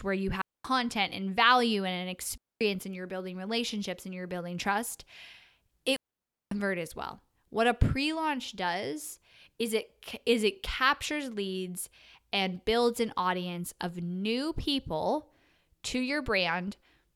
where you have content and value and an experience and you're building relationships and you're building trust. It convert as well. What a pre launch does is it is it captures leads and builds an audience of new people to your brand